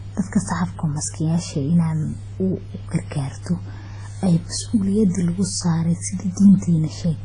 noocaas ah waxay dhiirrigeliyaan dadka